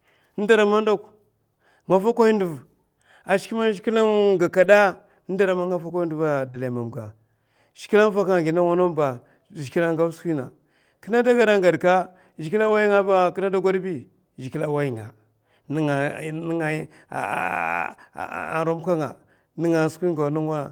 N'dara man nga fokoy nduv a skwi man zhigilè n'ga kada. dara man nga fokoy nduva a day mam ga, zhigilè a ngau nawa nawa ba. kinè gada kinè da gadka zhigilè awaynga bi a kinè gadbi zhigilè awaynga, ay nènga ramka nga nènga a